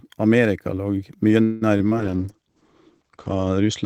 Amerika lå mye nærmere enn hva Russland